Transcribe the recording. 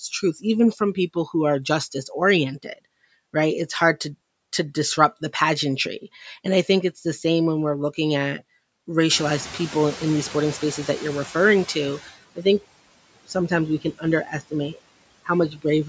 truths, even from people who are justice oriented, right? It's hard to to disrupt the pageantry, and I think it's the same when we're looking at racialized people in these sporting spaces that you're referring to, I think sometimes we can underestimate how much bravery